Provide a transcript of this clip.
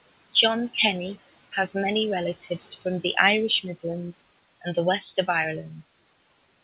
Jon Kenny has many relatives from The Irish Midlands and the West of Ireland.